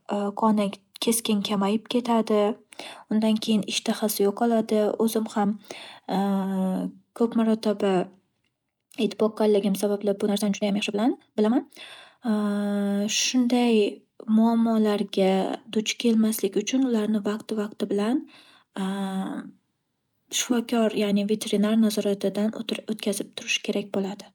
qoni keskin kamayib ketadi. Undan keyin ishtahasi yo'qoladi. O'zim ham ko'p marotaba it boqqanligim sababli bu narsani judayam yaxshi bilan-bilaman. Shunday muammolarga duch kelmaslik uchun ularni vaqti-vaqti bilan shifokor ya'ni veterinar nazoratidan o'tirib-o'tkazib turish kerak bo'ladi.